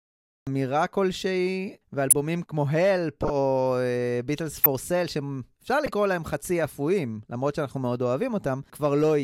אמירה כלשהי, ואלבומים כמו הלפ או ביטלס פור סל, שאפשר לקרוא להם חצי אפויים, למרות שאנחנו מאוד אוהבים אותם, כבר לא